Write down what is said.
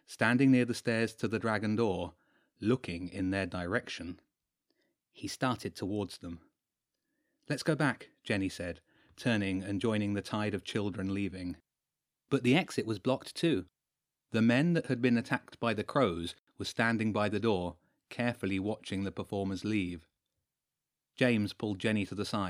standing near the stairs to the dragon door, looking in their direction. He started towards them. Let's go back, Jenny said, turning and joining the tide of children leaving. But the exit was blocked too. The men that had been attacked by the crows were standing by the door, carefully watching the performers leave. James pulled Jenny to the side.